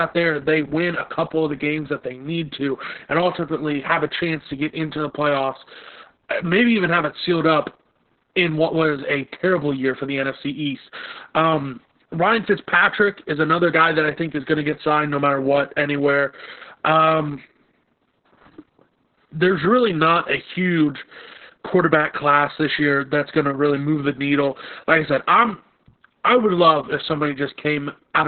there, they win a couple of the games that they need to and ultimately have a chance to get into the playoffs, uh, maybe even have it sealed up in what was a terrible year for the NFC East. Um, Ryan Fitzpatrick is another guy that I think is going to get signed no matter what, anywhere. Um, there's really not a huge quarterback class this year that's going to really move the needle. Like I said, I'm I would love if somebody just came out